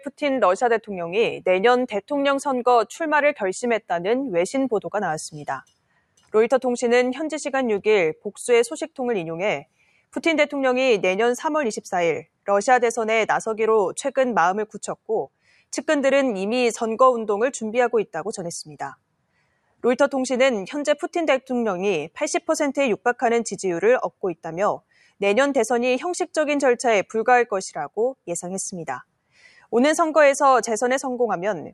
푸틴 러시아 대통령이 내년 대통령 선거 출마를 결심했다는 외신 보도가 나왔습니다. 로이터 통신은 현지 시간 6일 복수의 소식통을 인용해 푸틴 대통령이 내년 3월 24일 러시아 대선에 나서기로 최근 마음을 굳혔고 측근들은 이미 선거 운동을 준비하고 있다고 전했습니다. 로이터 통신은 현재 푸틴 대통령이 80%에 육박하는 지지율을 얻고 있다며 내년 대선이 형식적인 절차에 불과할 것이라고 예상했습니다. 오는 선거에서 재선에 성공하면